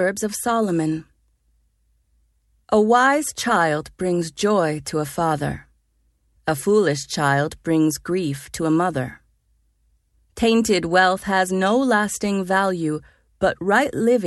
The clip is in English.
of Solomon A wise child brings joy to a father, a foolish child brings grief to a mother. Tainted wealth has no lasting value, but right living